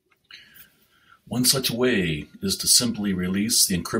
One such way is simply to release the